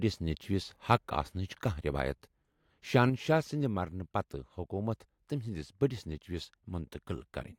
بٔڈِس نیچِوِس حق آسنچ كانٛہہ ریوایت، شہنشاہ سٕندِ مرنہٕ پتہٕ حكومت تٔمۍ سٕندِس بٔڈِس نیچِوِس منتقل كرٕنۍ